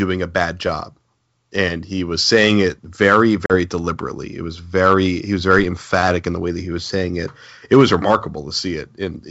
doing a bad job and he was saying it very very deliberately it was very he was very emphatic in the way that he was saying it it was remarkable to see it and